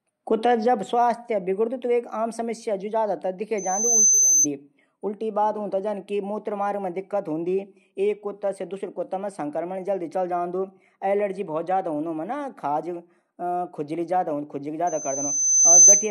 कुता जब स्वास्थ्य बिगडूदू च ज्यादातर दिखे जांदू कि उल्टी रैंदी। और मूत्रमार्ग मा दिक्कत हूंदी। एक कुता से दूशरू कुता मां सकर्मक जल्दी चली जांदू खजी बहुत ज्यादा हूदू ऊंमा गठिया